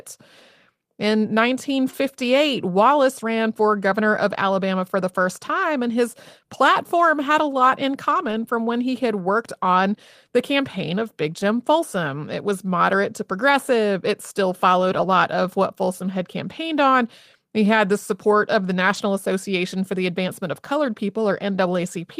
In 1958, Wallace ran for governor of Alabama for the first time, and his platform had a lot in common from when he had worked on the campaign of Big Jim Folsom. It was moderate to progressive, it still followed a lot of what Folsom had campaigned on. He had the support of the National Association for the Advancement of Colored People, or NAACP.